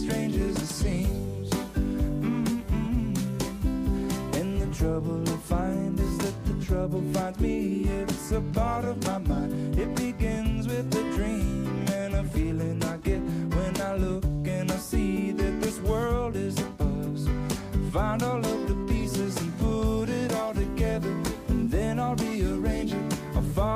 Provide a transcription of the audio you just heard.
strange as it seems. Mm -mm. And the trouble I find is that the trouble finds me. It's a part of my mind. It begins.